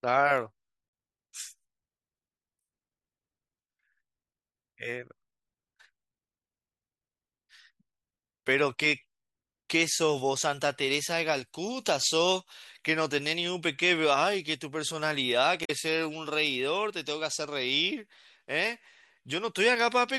Claro. Eh, pero qué ¿Qué sos vos, Santa Teresa de Calcuta? ¿Sos que no tenés ni un pequeño, ay, que tu personalidad, que que ser un reidor, te tengo que hacer reír, ¿eh? Yo no estoy acá para